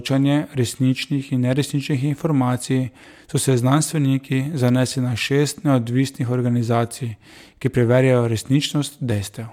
določanje resničnih in neresničnih informacij so se znanstveniki zanesli na šest neodvisnih organizacij, ki preverjajo resničnost dejstev.